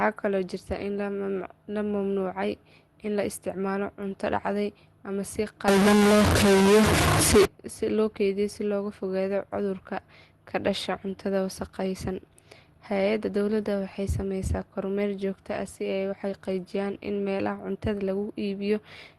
kaloo jirta in la mamnuucay in la isticmaalo cunto dhacday ama si khaldan loo kaydiyey si looga fogaado cudurada ka dhasha cunto wasakhaysan. Hay’adaha dowladda waxay sameeyaan kormeer joogto ah si ay u xaqiijiyaan in meelaha cuntada lagu iibiyo